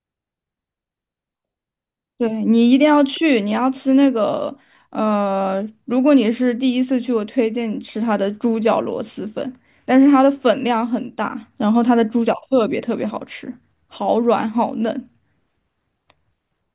对，你一定要去，你要吃那个，呃，如果你是第一次去，我推荐你吃它的猪脚螺蛳粉，但是它的粉量很大，然后它的猪脚特别特别好吃，好软好嫩，